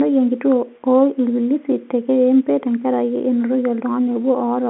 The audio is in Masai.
enkituo oo ilpilisi te Kawempe tenkaraki enotoki oltungani obo oota